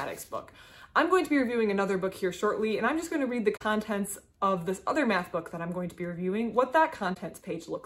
book. I'm going to be reviewing another book here shortly, and I'm just going to read the contents of this other math book that I'm going to be reviewing, what that contents page looks